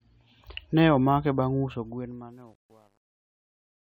ne omake bang uso gwen mane okwalo